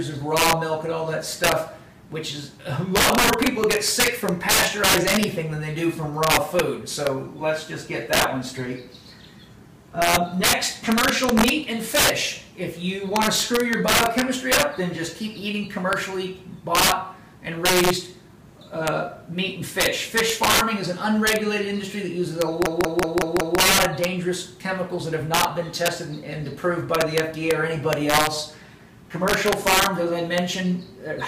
of raw milk and all that stuff which is a lot more people get sick from pasteurized anything than they do from raw food. So let's just get that one straight. Uh, next, commercial meat and fish. If you want to screw your biochemistry up, then just keep eating commercially bought and raised uh, meat and fish. Fish farming is an unregulated industry that uses a lot of dangerous chemicals that have not been tested and approved by the FDA or anybody else. Commercial farms, as I mentioned,